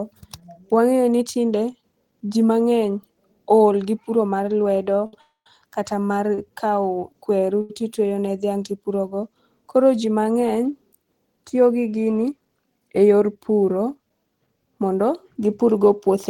Wang'e ni tinde jii mang'eny ool gi puro mar lwedo kata mar kawo kweru titweyo ne dhiang' tipuro go. Koro jii mang'eny tiyo gi gini e yor puro mondo gipur go puothegi.